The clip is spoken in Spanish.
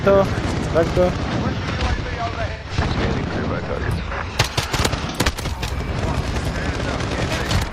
Exacto.